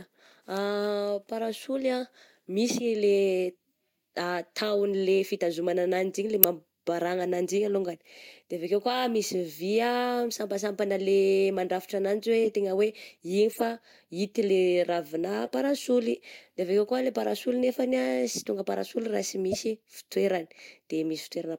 ah, parasoly ah, misy le tahony le fitazomana ananjy igny le mampy barahana ananjy alongany, de avy akeo koa misy vy ah misampasapana le mandrafitra ananjy hoe tegna hoe igny fa ito le ravigna parasoly, de avy eo koa le parasoly nefa sy tonga parasoly raha sy misy fitoeragny, de misy fitoeragna